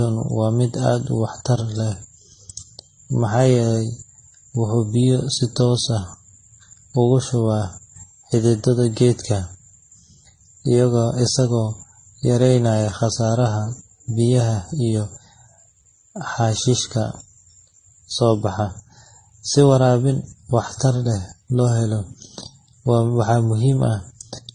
waa mid aad u waxtar leh maxaa yeelay wuxuu biyo si toos ah ugu shubaa xididada geedka, isagoo yareynaya khasaaraha biyaha iyo xashiishka soo baxa. Si waraabin waxtar leh loo helo, waxaa muhiim ah